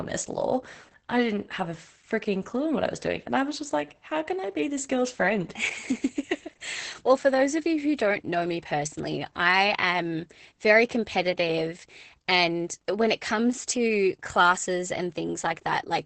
commerce law. I didn't have a freaking clue on what I was doing. And I was just like, how can I be this girl's friend? well, for those of you who don't know me personally, I am very competitive. And when it comes to classes and things like that, like